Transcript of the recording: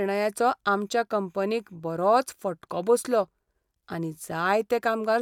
निर्णयाचो आमच्या कंपनीक बरोच फटको बसलो आनी जायते कामगार